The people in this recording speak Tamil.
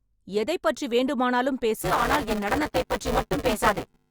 எதைப் பற்றி வேண்டுமானாலும் பேசு ஆனால் என் நடனத்தைப் பற்றி மட்டும் பேசாதே.